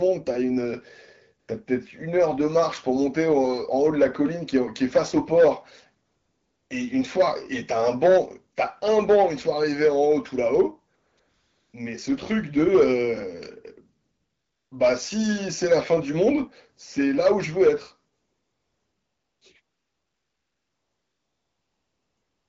montes, t'as une, t'as peut-être une heure de marche pour monter au- en haut de la colline qui est, qui est face au port. Et une fois, et t'as un banc, t'as un banc une fois arrivé en haut, tout là-haut. Mais ce truc de, euh, bah si c'est la fin du monde, c'est là où je veux être.